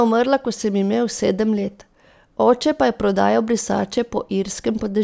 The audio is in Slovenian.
umrla, ko sem imel sedem let, oče pa je prodajal brisače po irskem